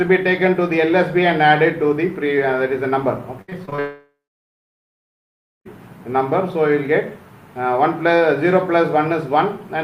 to be taken to the LSB and added to the pre uh, that is the number okay so number so you will get uh, 1 plus 0 plus 1 is 1 and